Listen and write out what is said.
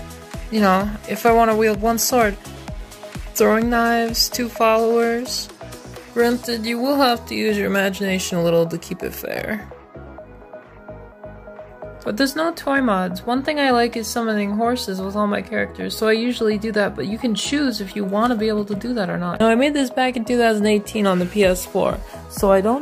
You know, if I want to wield one sword, throwing knives, two followers. Granted, you will have to use your imagination a little to keep it fair. But there's no toy mods. One thing I like is summoning horses with all my characters, so I usually do that, but you can choose if you want to be able to do that or not. Now I made this back in 2018 on the PS4, so I don't